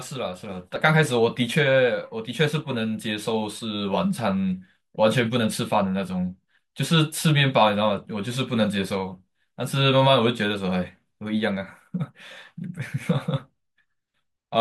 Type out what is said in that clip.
是啦是啦，但刚开始我的确我的确是不能接受是晚餐完全不能吃饭的那种，就是吃面包，你知道吗？我就是不能接受。但是慢慢我就觉得说，哎，都一样啊。